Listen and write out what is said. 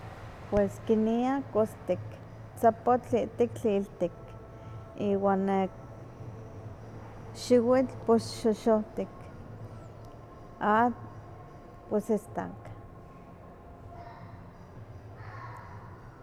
Pues kinah kostik, tzapotl ihtik tliltik, iwan neka xiwitl pos xoxohtik, atl pues istak.